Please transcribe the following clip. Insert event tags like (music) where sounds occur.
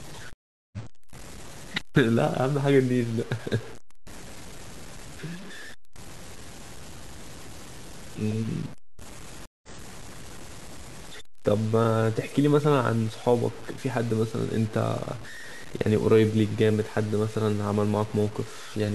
(laughs) لا اهم حاجة النيش ده مم. طب ما تحكي لي مثلا عن صحابك في حد مثلا انت يعني قريب ليك جامد حد مثلا عمل معاك موقف يعني